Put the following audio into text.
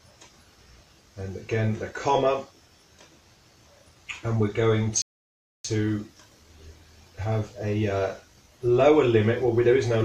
and again the comma and we're going to have a uh, lower limit well we, there is no